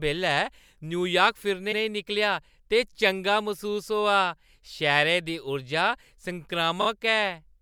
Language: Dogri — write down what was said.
बैल्लै न्यूयार्क फिरने ई निकलेआ ते चंगा मसूस होआ। शैह्‌रै दी उर्जा संक्रामक ऐ।